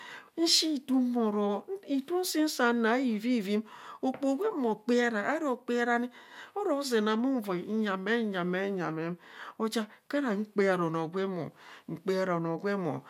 nshii ituun mbhoror lituu siim san naa ivivii mi okpohu gwe mo kpiara ara akpiara ni, oro zee na mu voi nyi amem nyi amem nyi amem aja nkara kpaara anoo gwem mkpaara onoo gwem o,